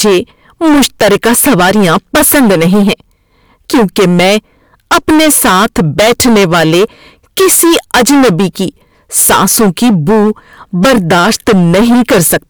مشترکہ سواریاں پسند نہیں ہیں کیونکہ میں اپنے ساتھ بیٹھنے والے کسی اجنبی کی سانسوں کی بو برداشت نہیں کر سکتا۔